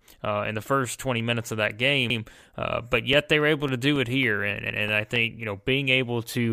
uh, in the first 20 minutes of that game. Uh, but yet they were able to do it here. And, and I think, you know, being able to